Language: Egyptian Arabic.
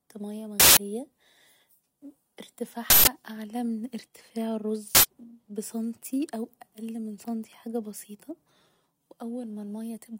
مياه مغلية ارتفاعها اعلى من ارتفاع الرز بسنتي او اقل من سنتي حاجة بسيطة و اول ما المياه تبدأ